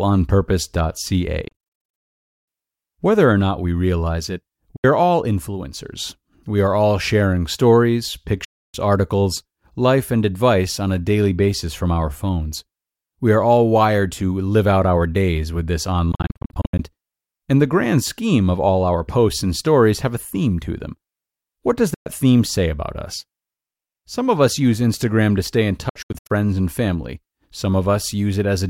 simpleonpurpose.ca. Whether or not we realize it, we are all influencers. We are all sharing stories, pictures, articles, life, and advice on a daily basis from our phones. We are all wired to live out our days with this online component and the grand scheme of all our posts and stories, have a theme to them. What does that theme say about us? Some of us use Instagram to stay in touch with friends and family. Some of us use it as a